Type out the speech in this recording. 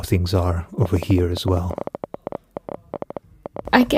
things are over here as well i